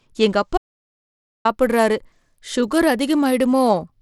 எங்க அப்பா சாப்புடுறாரு சுகர் அதிகம் ஆயிடுமோ?